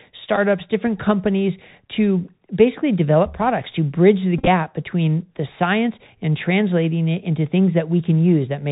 startups, different companies to basically develop products to bridge the gap between the science and translating it into things that we can use that